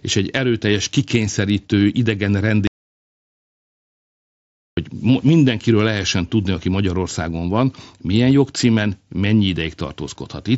és egy erőteljes kikényszerítő idegenrendészeti hogy mindenkiről lehessen tudni, aki Magyarországon van, milyen jogcímen, mennyi ideig tartózkodhat maradhat